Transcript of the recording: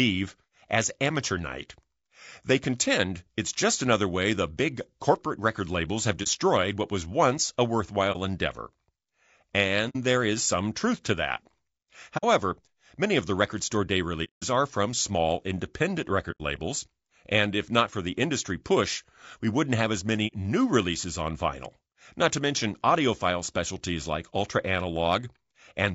Eve as amateur night. They contend it's just another way the big corporate record labels have destroyed what was once a worthwhile endeavor. And there is some truth to that. However, many of the record store day releases are from small independent record labels, and if not for the industry push, we wouldn't have as many new releases on vinyl. Not to mention audiophile specialties like Ultra Analog, and